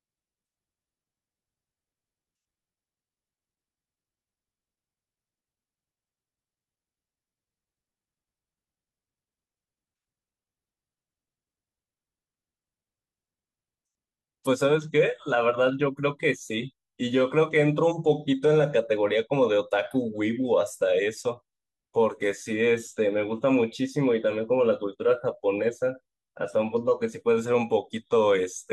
¿sabes qué? La verdad yo creo que sí. Y yo creo que entro un poquito en la categoría como de otaku wibu hasta eso, porque sí, este, me gusta muchísimo y también como la cultura japonesa, hasta un punto que sí puede ser un poquito, este,